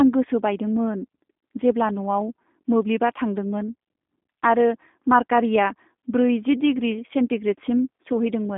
आं गोसो बायदोंमोन जेब्ला न'आव मोब्लिबा थांदोंमोन आरो मार्कारिया ब्रैजि डिग्रि सेन्टिग्रेडसिम सौहैदोंमोन।